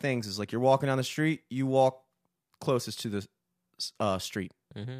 things is like you're walking down the street, you walk closest to the uh, street mm-hmm.